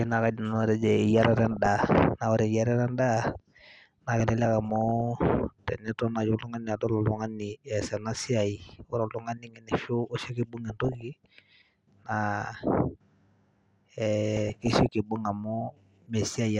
naa kaidim nanu atejo eyierat endaa, naa ore eyirata endaa naa kelekek amuu, teniton naji adol oltung'ani easita ena siai ore oltung'ani oshi osioki aibung entoki, naa kesioki aibung' amuu mee esiai